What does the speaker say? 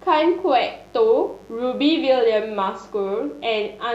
Kan Kwok Toh Rudy William Mosbergen and